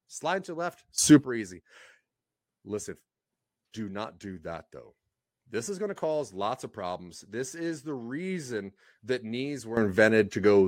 slide to left, super easy. Listen, do not do that though. This is going to cause lots of problems. This is the reason that knees were invented to go